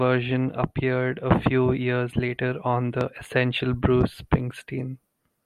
version appeared a few years later on "The Essential Bruce Springsteen".